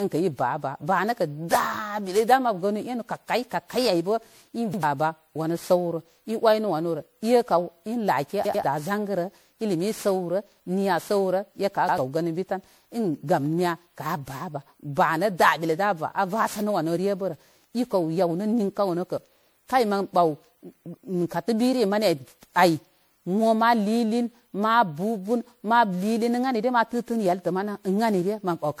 ənkə i ba ba. Ba' nəkə da' bili da en mabu gənu enu kakayi kakayi ay bə in ba' ba' wanu səwrə i oynə wanurə. kaw in lake a da zangərə ilimi səwrə niya səwrə ekə a gaw gan ənbi in gam niya kaa ba'ba'. ba nə dabili da a vasəvə wanu re bərə i kaw yaw nə ninkə aw nəkə kay mə batunw kəə gberi mani ay mo ma lilin ma bu bun ma lilin ən anine ma tətən yalətə mani ən anire mən bəw